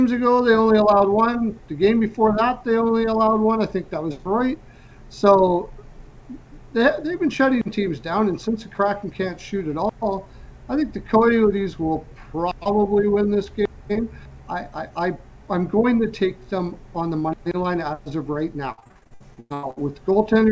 ago, they only allowed one. The game before that, they only allowed one. I think that was right. So they, have been shutting teams down, and since the Kraken can't shoot at all, I think the Coyotes will probably win this game. I, I, I, I'm going to take them on the money line as of right now. Now, with goaltenders,